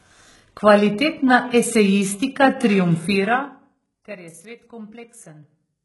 Kvalitetna esejistika triumfira, ker je svet kompleksen.